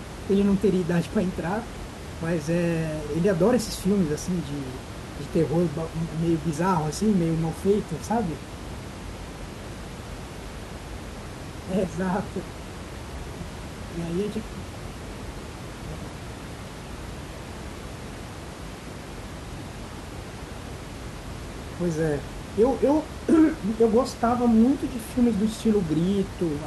ele não teria idade para entrar. Mas é, ele adora esses filmes assim de, de terror ba- meio bizarro, assim, meio mal feito, sabe? É, exato. E aí eu tinha. Pois é. Eu, eu, eu gostava muito de filmes do estilo Grito,